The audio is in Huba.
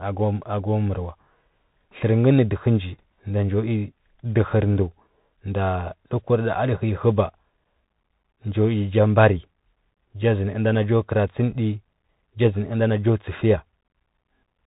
ngha ako mer wa tlər ngə nə kd ht nji nda mmana kur da ati həi həba ajo i kkur da ati hei həba njo i nja mbarə, cha zən də inda cho kərastsən tə cha zənd dnda cho tsəfiya